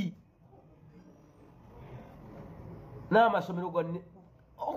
na masomero go ne